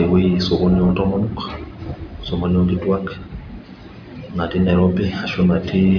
sokoni oo ndomonok, sokoni oo nkituak natii nairobi ashu